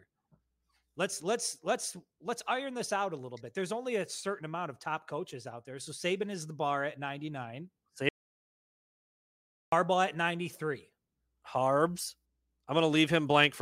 Let's let's let's let's iron this out a little bit. There's only a certain amount of top coaches out there. So Saban is the bar at 99. Saban's Harbaugh at 93. Harbs. I'm going to leave him blank for